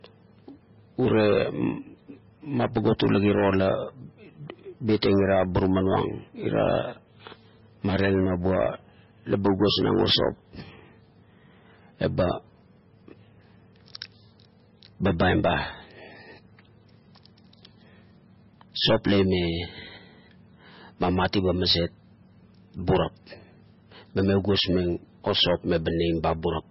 Urie magapa ula kiro la bet ira burana nuang ira mare la nuabua la ba ugosmeng u sop uba babaim ba. sop la lain mamatiba maset burap. mame ugosmeng o sopmeba neimba burap.